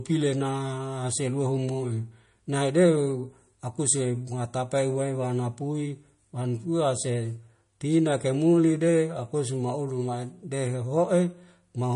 gile na selua humoi nae dew apuse huwatapai wae wana pui wani fua se tinak kamuli de aposu mauru naen deheho'e